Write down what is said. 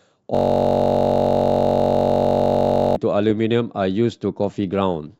into aluminium and used to coffee ground